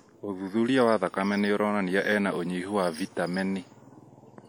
ũthuthuria wa thakame nĩũronania ena ũnyihu wa vitameni